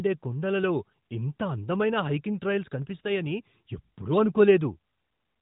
ఉండే కొండలలో ఇంత అందమైన హైకింగ్ ట్రైల్స్ కనిపిస్తాయని ఎప్పుడూ అనుకోలేదు.